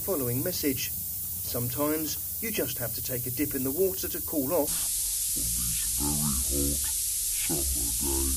following message. Sometimes you just have to take a dip in the water to cool off on these very hot summer days.